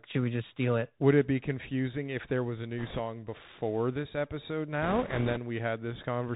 should we just steal it? Would it be confusing if there was a new song before this episode now and then we had this